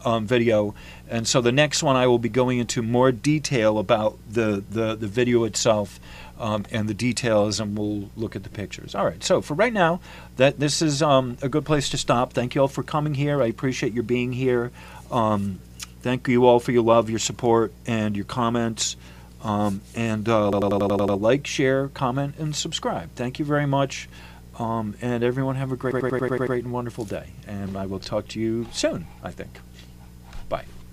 um, video. And so the next one, I will be going into more detail about the, the, the video itself um, and the details, and we'll look at the pictures. All right, so for right now, that this is um, a good place to stop. Thank you all for coming here. I appreciate your being here. thank you all for your love, your support, and your comments. Um, and uh, like, share, comment, and subscribe. Thank you very much. Um, and everyone have a great and wonderful day. And I will talk to you soon, I think. Bye.